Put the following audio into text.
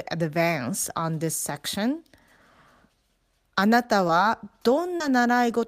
advance on this section, あなたはどんな習い